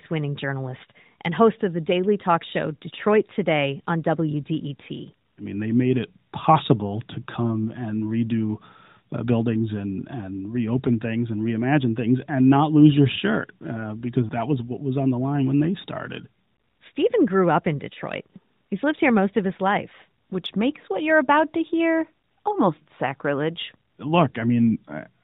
winning journalist and host of the daily talk show Detroit Today on WDET. I mean, they made it possible to come and redo uh, buildings and, and reopen things and reimagine things and not lose your shirt uh, because that was what was on the line when they started. Stephen grew up in Detroit. He's lived here most of his life. Which makes what you're about to hear almost sacrilege. Look, I mean, I,